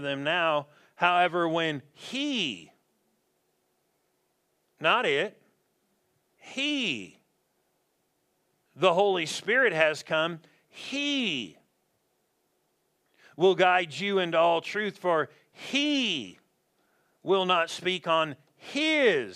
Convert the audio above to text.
them now. However, when He, not it, He, the Holy Spirit has come, He will guide you into all truth, for he will not speak on his